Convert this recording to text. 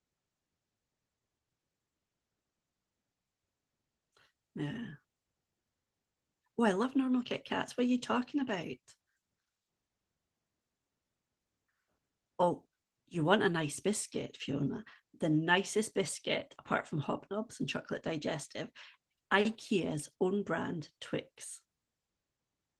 Yeah. Oh, I love normal Kit Kats. What are you talking about? oh, you want a nice biscuit, Fiona. The nicest biscuit, apart from Hobnobs and Chocolate Digestive, IKEA's own brand Twix.